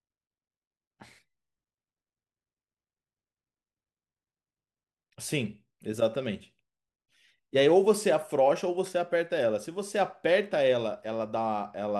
Sim, exatamente. E aí ou você afrouxa ou você aperta ela. Se você aperta ela, ela dá,